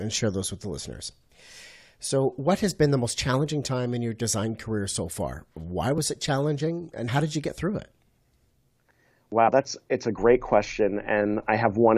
and share those with the listeners. So, what has been the most challenging time in your design career so far? Why was it challenging, and how did you get through it? Wow, that's it's a great question, and I have one